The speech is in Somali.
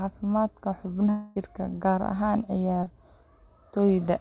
caafimaadka xubnaha jirka, gaar ahaan ciyaartoyda.